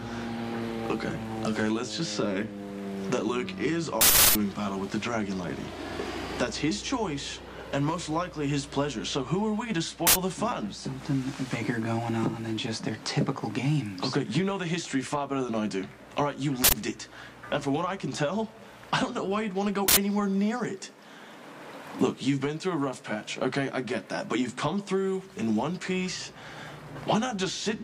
Okay, okay, let's just say that Luke is off doing battle with the Dragon Lady. That's his choice, and most likely his pleasure. So who are we to spoil the fun? There's something bigger going on than just their typical games. Okay, you know the history far better than I do. All right, you lived it. And from what I can tell, I don't know why you'd want to go anywhere near it. Look, you've been through a rough patch, okay? I get that. But you've come through in one piece. Why not just sit